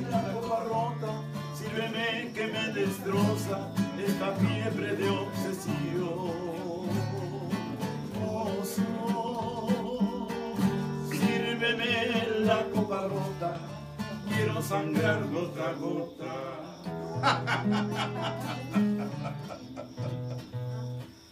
la copa rota, sírveme que me destroza esta fiebre de obsesión. sangrar gota a gota.